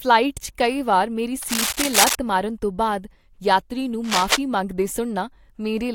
flight 'ਚ ਕਈ ਵਾਰ ਮੇਰੀ ਸੀਟ 'ਤੇ ਲੱਤ ਮਾਰਨ ਤੋਂ ਬਾਅਦ ਯਾਤਰੀ ਨੂੰ ਮੁਆਫ਼ੀ ਮੰਗਦੇ ਸੁਣਨਾ ਮੇਰੇ